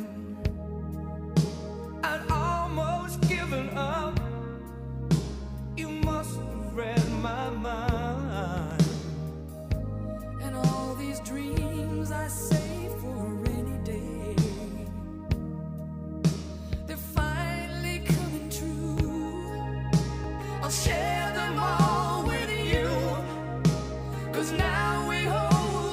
I'd almost given up You must have read my mind And all these dreams I save for a rainy day They're finally coming true I'll share them all with you Cause now